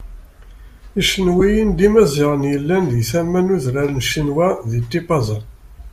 Icenwiyen d Imaziɣen yellan deg tama n udran n Cenwa di Tipaza.